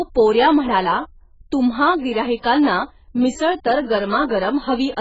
पोऱ्या म्हणाला, तुम्हा गिऱ्हाइकांना मिसळ तर गरमागरम हवी